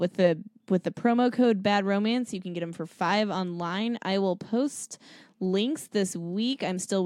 with the with the promo code Bad Romance, you can get them for five online. I will post links this week. I'm still